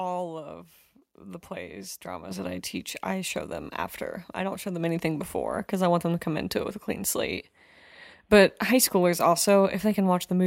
all of the plays dramas that I teach. I show them after. I don't show them anything before because I want them to come into it with a clean slate. But high schoolers also, if they can watch the movie,